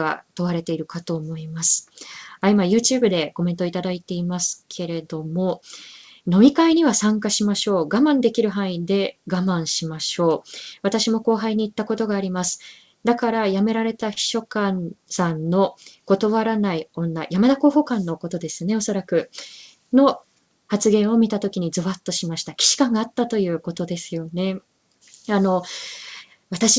が問われているかと思います。あ今 YouTube でコメントいただいていますけれども、飲み会には参加しましょう。我慢できる範囲で我慢しましょう。私も後輩に行ったことがあります。だから辞められた秘書官さんの断らない女、山田候補官のことですね、おそらく。の発言を見たときにズワッとしました。既視感があったということですよね。あの、私